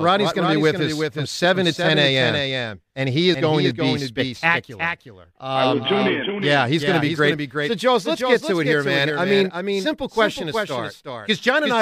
Rod- Rodney's going to be with us from 7 to 10 a.m., and he is going to be spectacular. Um, I will um, tune in. Yeah, he's going to be great. So, Jaws, let's get to it here, man. I mean, simple question to start because